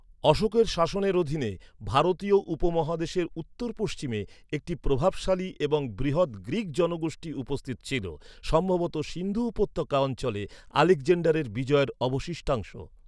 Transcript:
অশোকের শাসনের অধীনে ভারতীয় উপমহাদেশের উত্তর পশ্চিমে একটি প্রভাবশালী এবং বৃহৎ গ্রীক জনগোষ্ঠী উপস্থিত ছিল, সম্ভবত সিন্ধু উপত্যকা অঞ্চলে আলেকজান্ডারের বিজয়ের অবশিষ্টাংশ।